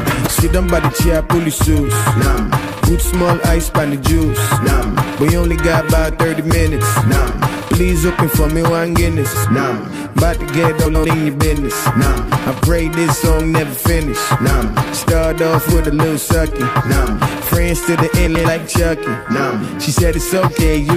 Sit down by the chair, pull your shoes. Nam. Put small ice on the juice. Nam. We only got about 30 minutes. Nam. Please open for me one Guinness. Nah, about to get all in your business. Nah, I pray this song never finish. Nah, start off with a little sucky. Nah, friends to the end like Chucky. Nah, she said it's okay, you